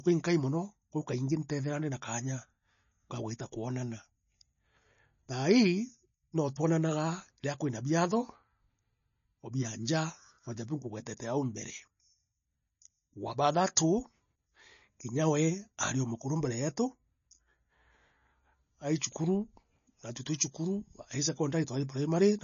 inkai mono kou kaingi nteethaira ndina kaanya ka gwita kwonana. Thaa ii, notwonanaga riria kwina biatho, o bia njaa, oja biu nkugwetete au mbere. Wabathatu, kinya wee, aari umukuru mbere yeetu, ai cukuru, natwi twi cukuru, ai secondary twari primary,